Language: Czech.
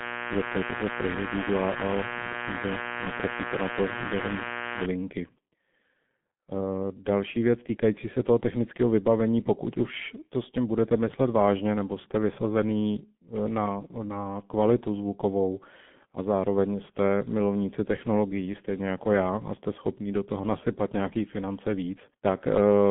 zeptejte se z trade Google a myslím, že natrefíte na to během chvilinky. Další věc týkající se toho technického vybavení, pokud už to s tím budete myslet vážně, nebo jste vysazený na, na kvalitu zvukovou, a zároveň jste milovníci technologií, stejně jako já, a jste schopní do toho nasypat nějaký finance víc, tak eh,